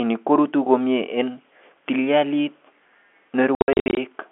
korutu komie en ptilialit nerwoe beek